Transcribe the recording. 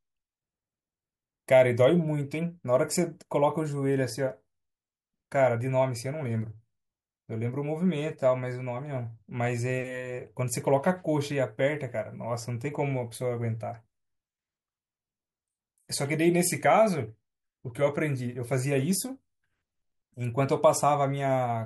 cara, e dói muito, hein? Na hora que você coloca o joelho assim, ó, cara, de nome assim eu não lembro. Eu lembro o movimento e tal, mas o nome não. Mas é quando você coloca a coxa e aperta, cara, nossa, não tem como a pessoa aguentar. Só que daí nesse caso, o que eu aprendi, eu fazia isso enquanto eu passava a minha